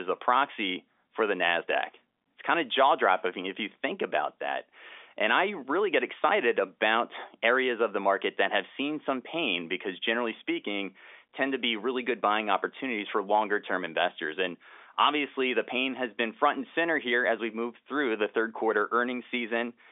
is a proxy for the NASDAQ it's kind of jaw dropping if you think about that. And I really get excited about areas of the market that have seen some pain because, generally speaking, tend to be really good buying opportunities for longer term investors. And obviously, the pain has been front and center here as we've moved through the third quarter earnings season.